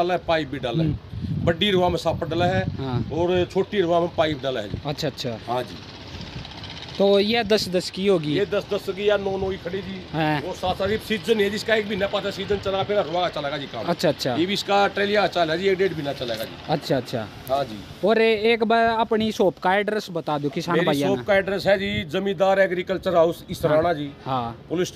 डाला है पाइप भी डाला है बड़ी रुआ में सापट डाला है और छोटी रुआ में पाइप डाला है अच्छा अच्छा हाँ जी तो ये दस दस की होगी ये दस दस की या नौ नौ ही खड़ी थी हाँ। वो सात सात सीजन है जिसका एक भी ना पाता सीजन चला फिर हवा चलेगा जी काम अच्छा अच्छा ये भी इसका ट्रेलिया चल है जी एक डेढ़ महीना चलेगा जी अच्छा अच्छा हाँ जी और एक बार अपनी शॉप का एड्रेस बता दो किसान भाई शॉप का एड्रेस है जी जमींदार एग्रीकल्चर हाउस इसराना हाँ, जी हाँ पुलिस